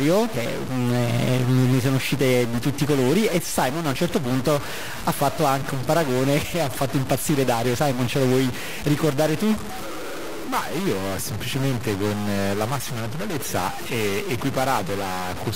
che mm, eh, ne sono uscite di tutti i colori, e Simon a un certo punto ha fatto anche un paragone che ha fatto impazzire Dario. Simon, ce lo vuoi ricordare tu? Ma io semplicemente con eh, la massima naturalezza ho equiparato la